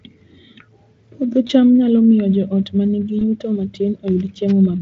Puodho cham nyalo miyo joot ma nigi yuto matin oyud chiemo